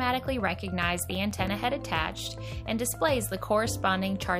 automatically recognize the antenna head attached and displays the corresponding charts